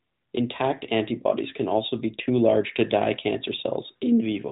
Intact antibodies can also be too large to dye cancer cells "in vivo".